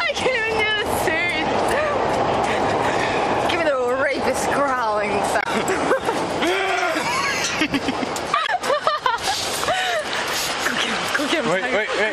Wait, wait, wait.